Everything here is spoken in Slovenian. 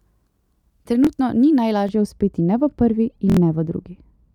Trenutno ni najlažje uspeti ne v prvi in ne v drugi.